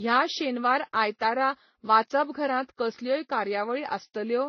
ह्या शेनवार आयतारा वाचपघरांत कसल्योय कार्यावळी आसतल्यो?